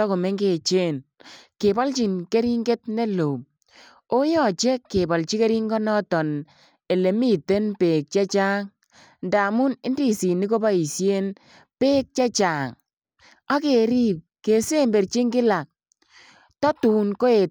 tokomengechen keboljin keringet neloo oo yoche keboljin keringonoton elemiten beek chechang ndamun indizinik koboisien beek chechang, ak kerib kesemberji kila totun koet